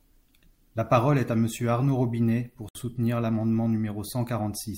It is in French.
La parole est à Monsieur Arnaud Robinet, pour soutenir l’amendement numéro cent quarante-six.